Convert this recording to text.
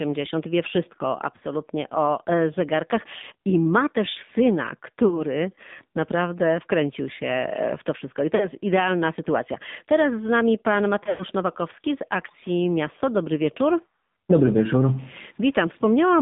80, wie wszystko absolutnie o zegarkach i ma też syna, który naprawdę wkręcił się w to wszystko. I to jest idealna sytuacja. Teraz z nami pan Mateusz Nowakowski z akcji Miasto. Dobry wieczór. Dobry wieczór. Witam. Wspomniałam